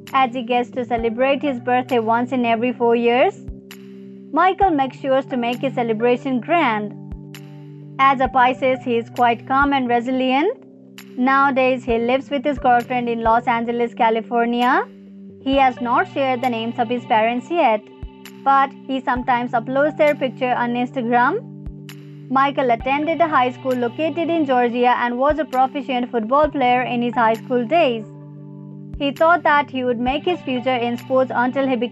as he gets to celebrate his birthday once in every four years. Michael makes sure to make his celebration grand. As a Pisces, he is quite calm and resilient. Nowadays, he lives with his girlfriend in Los Angeles, California. He has not shared the names of his parents yet, but he sometimes uploads their picture on Instagram. Michael attended a high school located in Georgia and was a proficient football player in his high school days. He thought that he would make his future in sports until he